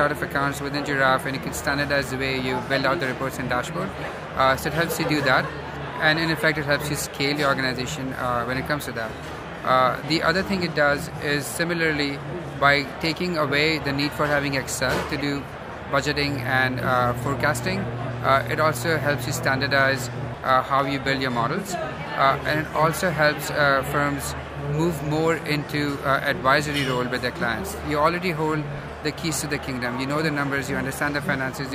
chart of accounts within Jirav and you can standardize the way you build out the reports and dashboard. Uh, so it helps you do that. And in effect, it helps you scale your organization uh, when it comes to that. Uh, the other thing it does is similarly by taking away the need for having Excel to do budgeting and uh, forecasting, uh, it also helps you standardize uh, how you build your models. Uh, and it also helps firms move more into advisory role with their clients. You already hold the keys to the kingdom. You know the numbers, you understand the finances, you